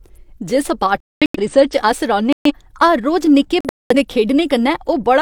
जिस अपार्टमैंट परिसर च अस रौह्न्ने आं, हर रोज निक्के दे खेढने कन्नै ओह् बड़ा